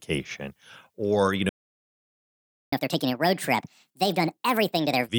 vacation, or you know, if they're taking a road trip, they've done everything to their